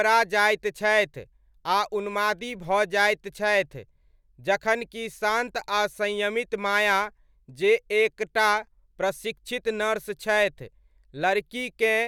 जाइत छथि आ उन्मादी भऽ जाइत छथि, जखन कि शान्त आ संयमित माया, जे एक टा प्रशिक्षित नर्स छथि, लड़कीकेँ